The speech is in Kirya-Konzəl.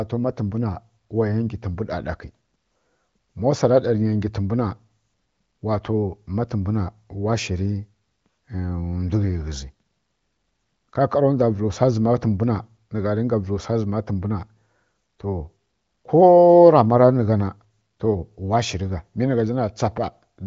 wato ma tǝmbwu na waya ngi tǝmbwu ɗaɗakǝ ma wsara ɗa niya ngi tǝmbwu na wato ma tǝmbwu na wato wa shǝri ndwughi ghǝzi ƙaƙara ndwa vǝlǝ wsa zǝma tǝmbwu na nǝgha ringa vǝli wsa zǝma tǝmbwu na to ko rama ra nǝ gha na to wa shǝrǝ gha mɨ nǝgha zha na tsapaˈ wa